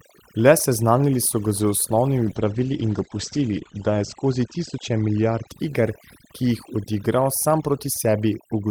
Le seznanili so ga z osnovnimi pravili in ga pustili, da je skozi tisoče milijard iger, ki jih odigral sam proti sebi,